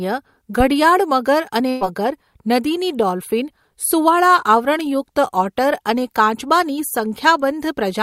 ઘડિયાળ મગર અને મગર, નદીની ડોલ્ફિન, સુંવાળા આવરણ યુક્ત ઓટર અને કાચબાની સંખ્યાબંધ